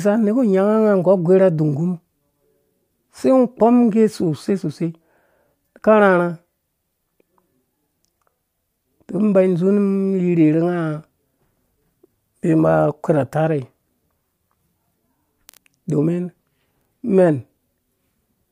neba nyanga ngu agorarh dungum sei ngɔ kpɔm ngge sosai sosai ka rharha don bai dzum rhirhe ru nga mbi ma kwerh a terhe domin men